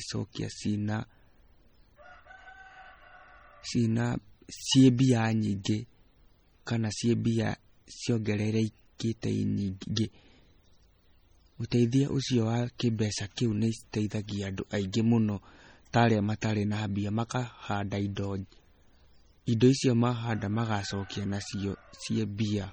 magacicokia cĩina, ciĩ mbia nyingĩ kana ciĩ mbia ciongererekete nyingĩ, ũteithio ũcio wa kĩmbeca kĩu nĩ ũteithagia andũ aingĩ mũno ta arĩa matarĩ na mbia makahanda indo. Indo icio mahanda magacokia nacio ciĩ mbia.